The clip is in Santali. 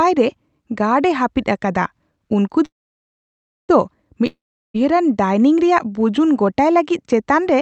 ᱨᱮ ᱜᱟᱨᱰ ᱮ ᱦᱟᱹᱯᱤᱫ ᱟᱠᱟᱫᱟ ; ᱩᱱᱠᱩᱫᱚ ᱩᱭᱦᱟᱹᱨᱟᱱ ᱰᱟᱭᱱᱤᱝ ᱨᱮᱭᱟᱜ ᱵᱩᱡᱩᱱ ᱜᱚᱴᱟᱭ ᱞᱟᱹᱜᱤᱫ ᱪᱮᱛᱟᱱ ᱨᱮ